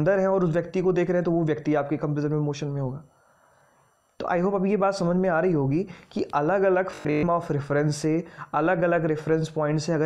अंदर हैं और उस व्यक्ति को देख रहे हैं तो वो व्यक्ति आपके कंपैरिजन में मोशन में होगा तो आई होप अब ये बात समझ में आ रही होगी कि अलग अलग फ्रेम ऑफ रेफरेंस से अलग अलग रेफरेंस पॉइंट से अगर